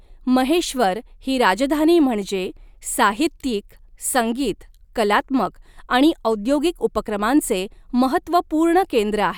'महेश्वर' ही राजधानी म्हणजे साहित्यिक, संगीत, कलात्मक आणि औद्योगिक उपक्रमांचे महत्त्वपूर्ण केंद्र